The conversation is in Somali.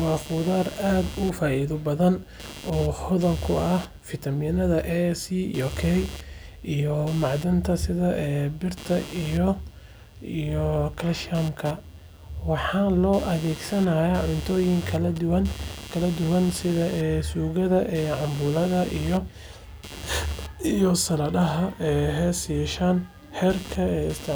waa khudaar aad u faa’iido badan oo hodan ku ah fiitamiinada A, C iyo K, iyo macdanta sida birta iyo kaalsiyamka. Waxaa loo adeegsadaa cuntooyin kala duwan sida suugada, cambuulada iyo saladaha. Hase yeeshee, heerka